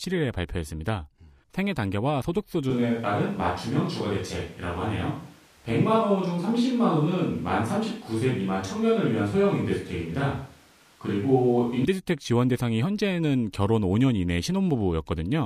27일에 발표했습니다. 생애 단계와 소득 수준에 따른 맞춤형 주거 대책이라고 하네요. 100만 호 중 30만 호는 만 39세 미만 청년을 위한 소형 임대주택입니다. 그리고 임대주택 지원 대상이 현재는 결혼 5년 이내 신혼부부였거든요.